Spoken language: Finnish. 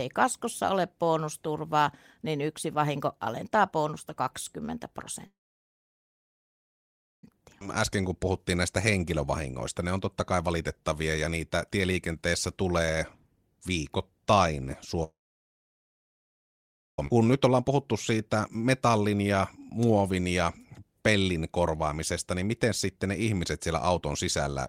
ei kaskossa ole bonusturvaa, niin yksi vahinko alentaa bonusta 20 prosenttia. äsken, kun puhuttiin näistä henkilövahingoista. Ne on totta kai valitettavia ja niitä tieliikenteessä tulee viikoittain Suomen, kun nyt ollaan puhuttu siitä metallin ja muovin ja pellin korvaamisesta, niin miten sitten ne ihmiset siellä auton sisällä,